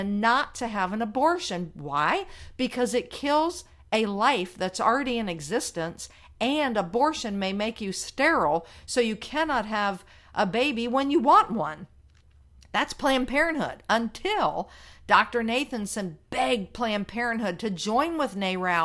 not to have an abortion. Why? Because it kills a life that's already in existence, and abortion may make you sterile, so you cannot have a baby when you want one. That's Planned Parenthood until Dr. Nathanson begged Planned Parenthood to join with NARAL